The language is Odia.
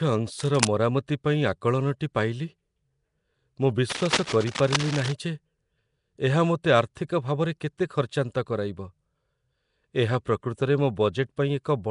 ଅଂଶର ମରାମତି ପାଇଁ ଆକଳନଟି ପାଇଲି, ମୁଁ ବିଶ୍ୱାସ କରିପାରିଲି ନାହିଁ ଯେ ଏହା ମୋତେ ଆର୍ଥିକ ଭାବରେ କେତେ ଖର୍ଚ୍ଚାନ୍ତ କରାଇବ। ଏହା ପ୍ରକୃତରେ ମୋ ବଜେଟ୍ ପାଇଁ ଏକ